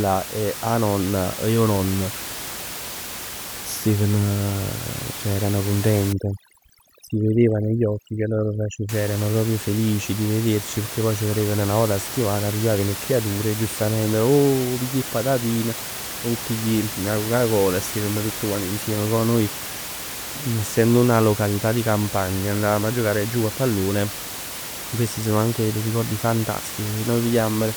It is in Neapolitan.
là e 'a nonna, 'o nonno, steven, ceh erano cuntent. Si vedeva negli occhi che loro erano proprio felici di vederci. Perchè 'na vot 'a settimana arrivavano 'e creatur e giustament o piglia 'e patatin, o pigli 'a cocacola e stevem tutt quant insieme. Poi noi, essendo una località di campagna andavamo a giocare giù a pallone. Questi sono anche dei ricordi fantastici. Nuje pigliammero